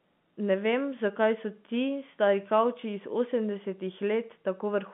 Ne vem, zakaj so ti stari kavči iz osemdesetih let tako